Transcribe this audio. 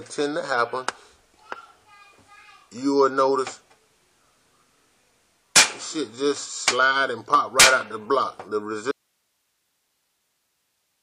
tend to happen, you will notice shit just slide and pop right out the block. The resistance